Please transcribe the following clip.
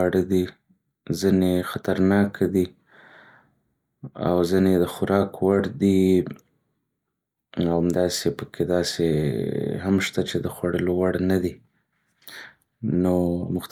واړه دي، ځينې يې خطرناکه دي او ځينې يې د خوراک وړ دي او همداسې پکې داسې هم شته چې د خوړلو وړ نه دي. نو